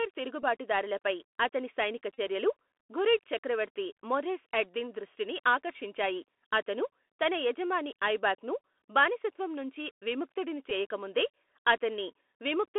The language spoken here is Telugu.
తిరుగుబాటుదారులపై అతని సైనిక చర్యలు, ఘురిడ్ చక్రవర్తి మొర్రేస్ అడ్ దిన్ దృష్టిని ఆకర్షించాయి. అతను, తన యజమాని ఐబాక్ను బానిసత్వం నుంచి విముక్తుడిని చేయక ముందే అతన్ని విముక్తుడిని